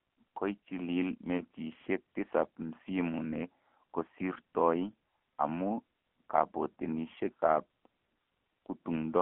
koichilil mechisiek tisab msimu ne kosirtoi amu kabotenisietab kutungdo.